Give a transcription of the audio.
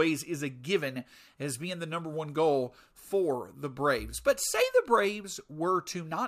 is a given as being the number one goal for the Braves. But say the Braves were to not